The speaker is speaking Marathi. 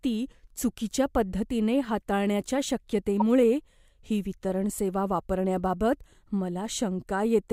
चुकीच्या पद्धतीने हाताळण्याच्या शक्यतेमुळे, ही वितरण सेवा वापरण्याबाबत मला शंका येते.